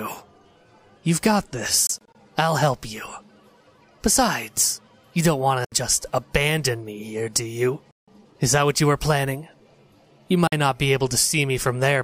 You've got this. I'll help you. Besides, you don't want to just abandon me here, do you? Is that what you were planning? You might not be able to see me from there,